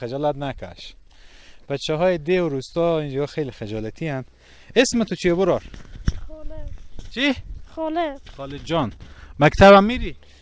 خجالت نکش بچه های ده و روستا اینجا خیلی خجالتی هن اسم تو چیه برار؟ خاله چی؟ خاله خاله جان مکتب هم میری؟